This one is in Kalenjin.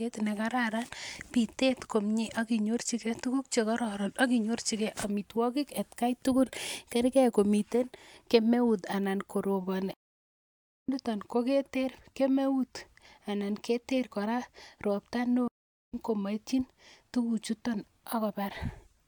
nekararan bitet komnye ak inyorchike tukuk chekororon ak inyorchike amitwokik atkai tukul kerkee komiten kemeut anan koroboni kouniton koketer kemeut anan keter kora robta neoo komoityin tukuchuton ak kobar.